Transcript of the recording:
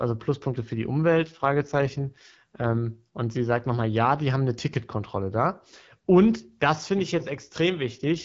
also Pluspunkte für die Umwelt, Fragezeichen. Ähm, und sie sagt nochmal, ja, die haben eine Ticketkontrolle da. Und das finde ich jetzt extrem wichtig.